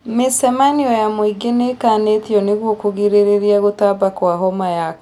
Mĩcemanio ya mũingĩ nĩĩkanĩtio nĩguo kũgirĩrĩria gũtamba kwa homa ya